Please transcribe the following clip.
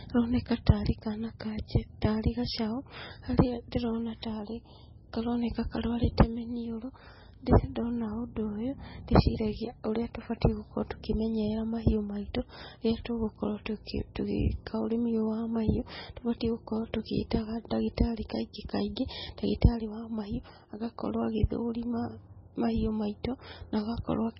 karoneka tarĩ kana ka tarĩ gacaũ, harĩa ndĩrona tarĩ karoneka karũarĩte mĩniũrũ, ndirĩ ndona ũndũ ũyũ, ndĩciragia ũrĩa tũbatie gũkorwo tũkĩmenyerera mahiũ maitũ, rĩrĩa tũgũkorwo tũgĩka ũrĩmi ũyũ wa mahiũ, tũbatie gũkorwo tũgĩta ndagĩtarĩ kaingĩ kaingĩ, ndagĩtarĩ wa mahiũ agakorwo agĩthũrima mahiũ maitũ, na agakorwo